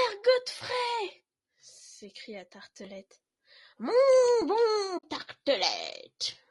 Godfrey! s’écria Tartelett, — Mon bon Tartelett